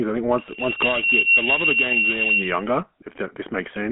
I think once once guys get the love of the game's there when you're younger, if th- this makes sense,